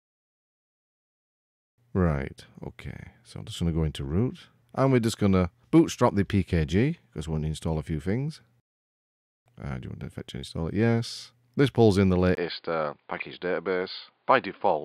Right, okay. So I'm just going to go into root. And we're just going to bootstrap the PKG because we want to install a few things. Uh, do you want to fetch and install it? Yes. This pulls in the latest uh, package database. By default,